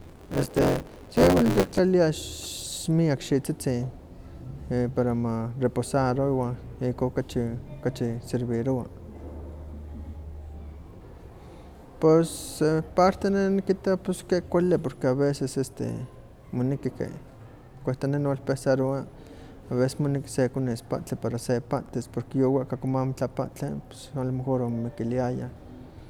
Este si welis sektlalia miak xiwtzitzi, e- para ma reposaro iwa ikon kachi kachi servorowa. pos por parte ne nikita ke kuali porque a veces este moneki ke kuehta ne miwalpensarowa aveces moneki sekonis pahtli para se pahtis porque yuwehka como amitla pahtli alomejor omomikiliayah,